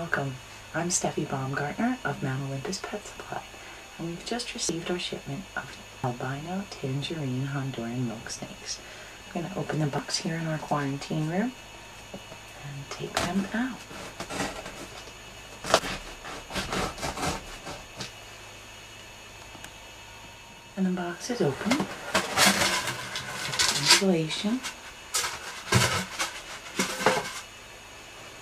welcome. I'm Steffi Baumgartner of Mount Olympus Pet Supply, and we've just received our shipment of albino tangerine Honduran milk snakes. I'm going to open the box here in our quarantine room and take them out. And the box is open. Insulation.